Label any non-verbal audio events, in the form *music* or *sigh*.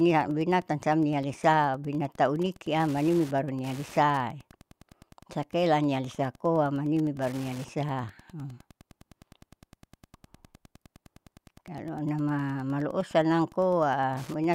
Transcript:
binia binatan siam nialisa binama unikiam manimi baru nialisa sakela nialisa koa manimi baru nialisa. *noise* kalo inama malu osi sanang koa binatan